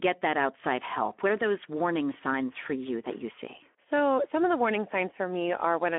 get that outside help? What are those warning signs for you that you see? So, some of the warning signs for me are when a